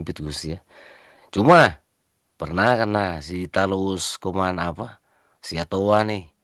kampit wuisia cuma pernah karna si italo' us koman apa si italow sia towane